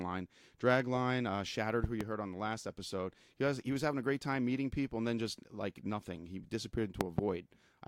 Dragline, uh, Shattered, who you heard on the last episode. He was he was having a great time meeting people, and then just like nothing, he disappeared into a void.